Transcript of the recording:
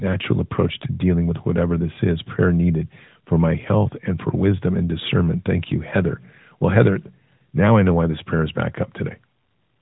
natural approach to dealing with whatever this is, prayer needed for my health and for wisdom and discernment. Thank you, Heather. Well, Heather, now I know why this prayer is back up today.